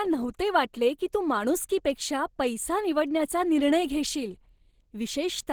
नव्हते वाटले की तू माणुसकीपेक्षा पैसा निवडण्याचा निर्णय घेशील, विशेषतः